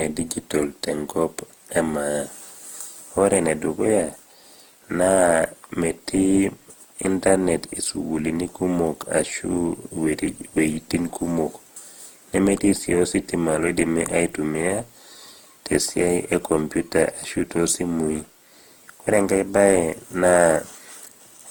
e digital tenkop e maa. Ore ene dukuya naa metii internet isukulini kumok ashuu inwuetin kumok, nemetii sii ositima oidimi aitumia te esiai e computer ashu too isimui. Ore enkai bae na